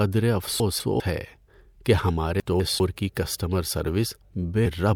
قدرے افسوس ہے کہ ہمارے اسٹور کی کسٹمر سروس بے